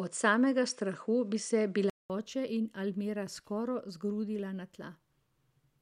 Od samega strahu bi se bila oče in Almira skoro zgrudila na tla.